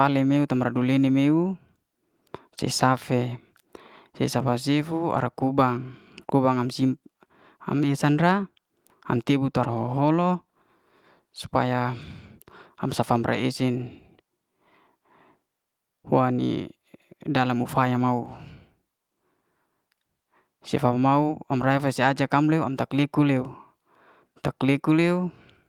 fale niuw ta nuru nelu meiuw tam duru re ni meiuw ce safe he safa sifu ara kubang, kubang sing am esan'ra am tebu tara ho'holo supaya am safa ra'esin hu'ai ni dalam nu faya mau, sefa mau se afa re'ajak am tak liku leu. tak liku leu